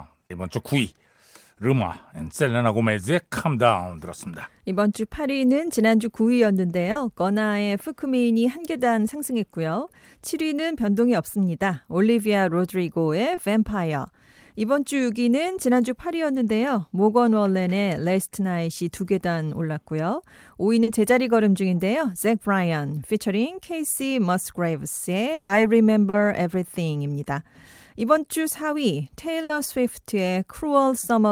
이번 주 9위 르마 앤 셀레나 고메즈의 Calm Down 들었습니다. 이번 주 8위는 지난주 9위였는데요. 거나의 푸크미인이 한 계단 상승했고요. 7위는 변동이 없습니다. 올리비아 로드리고의 Vampire. 이번 주 6위는 지난주 8위였는데요. 모건 월렌의 레스트 나잇이 두 계단 올랐고요. 5위는 제자리 걸음 중인데요. 잭 브라이언 피처링 케이시 머스그레이브스의 I Remember Everything입니다. 이번 주 4위 테일러 스위프트의 크루얼 서머가